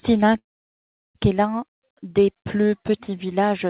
Proštinac est l'un des plus petits villages